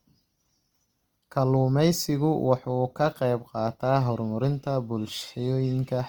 Kalluumaysigu waxa uu ka qayb qaataa horumarinta bulshooyinka